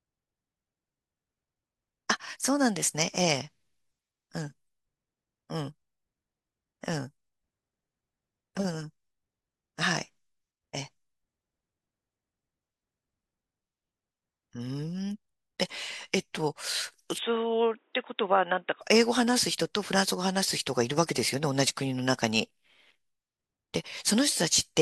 そうなんですね。ええ。うん、うん、うん、うん。はい。え、うーん。えっと、そうってことは、なんだか、英語話す人とフランス語話す人がいるわけですよね。同じ国の中に。その人たちっ